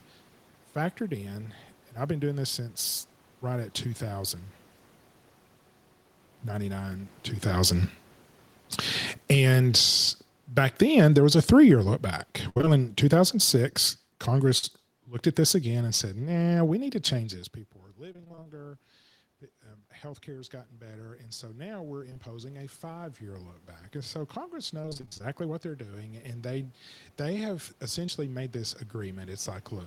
factored in, and I've been doing this since right at 2000 99, 2000. And back then, there was a three year look back. Well, in 2006, Congress looked at this again and said, nah, we need to change this. People are living longer, um, healthcare has gotten better. And so now we're imposing a five year look back. And so Congress knows exactly what they're doing. And they, they have essentially made this agreement. It's like, look,